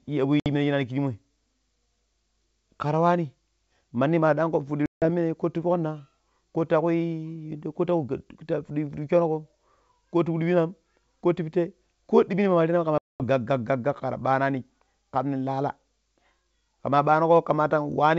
abo yina shinani kigimoi kar waani manni ma dango pidiriru yammanai ko ti fok ko takui fudissonko ko ti pidi pina am ko ti pittei ko domin mama rina kama gak gak gak gak kar banani kam nin laa laa kam banugo kamatan wani